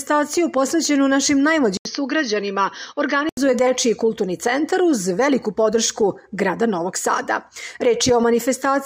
manifestaciju posvećenu našim najmlađim sugrađanima organizuje Dečiji kulturni centar uz veliku podršku grada Novog Sada. Reč je o manifestaciji